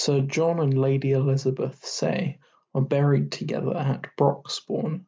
Sir John and Lady Elizabeth Say are buried together at Broxbourne,